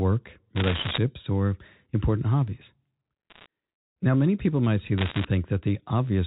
work, relationships, or important hobbies. Now, many people might see this and think that the obvious